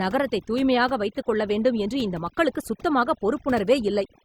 நகரத்தை தூய்மையாக வைத்துக் கொள்ள வேண்டும் என்று இந்த மக்களுக்கு சுத்தமாக பொறுப்புணர்வே இல்லை